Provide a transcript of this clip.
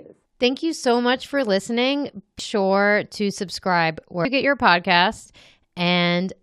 those reviews. Thank you so much for listening. sure to subscribe wherever get your podcast and